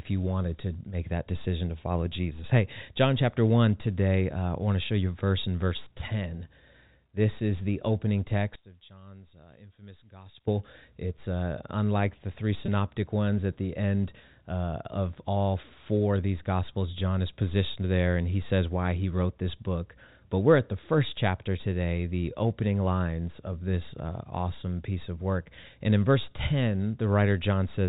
if you wanted to make that decision to follow Jesus. Hey, John chapter 1 today, uh, I want to show you verse in verse 10. This is the opening text of John's uh, infamous gospel. It's uh, unlike the three synoptic ones at the end uh, of all four of these gospels, John is positioned there and he says why he wrote this book. But we're at the first chapter today, the opening lines of this uh, awesome piece of work. And in verse 10, the writer John says